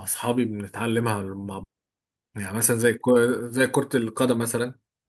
اصحابي بنتعلمها مع يعني مثلا زي كو- زي كرة القدم مثلا